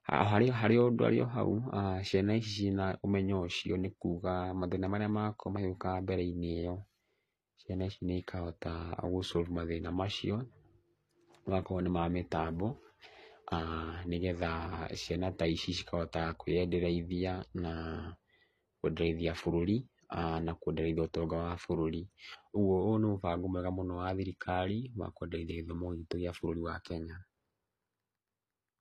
Harĩ o hau ciana ici ciĩna ũmenyo ũcio nĩ kuga mathĩna marĩa magakorwo magĩũka mbere-inĩ ĩyo, ciana ici nĩcikahota gũ solve mathĩna macio ona akorwo nĩma mĩtambo. Nĩgetha ciana ta ici cikahota kwĩendereithia na kwendereithia bũrũri na kwendereithia ũtonga wa bũrũri. Ũguo nĩ mũbango mwega wa thirikari wa kwendereithia gĩthomo gĩkĩ gĩa bũrũri witũ wa Kenya.